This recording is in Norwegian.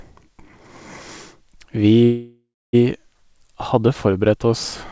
Vi hadde forberedt oss